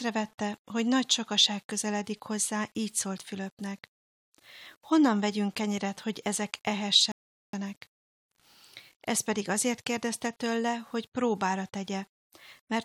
észrevette, hogy nagy sokaság közeledik hozzá, így szólt Fülöpnek. Honnan vegyünk kenyeret, hogy ezek ehessenek? Ez pedig azért kérdezte tőle, hogy próbára tegye, mert